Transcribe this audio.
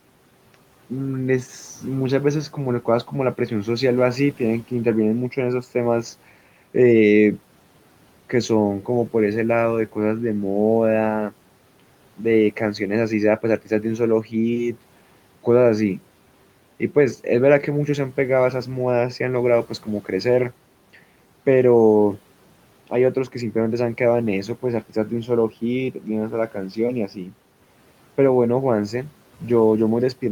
mm, es, muchas veces como las cosas como la presión social o así tienen que intervienen mucho en esos temas eh, que son como por ese lado de cosas de moda, de canciones así sea, pues artistas de un solo hit, cosas así. Y pues es verdad que muchos se han pegado a esas modas y han logrado pues como crecer, pero hay otros que simplemente se han quedado en eso, pues artistas de un solo hit, de una sola canción y así. Pero bueno, Juanse, yo, yo me voy despidiendo